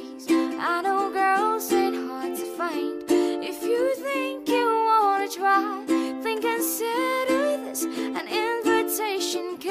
face. I know.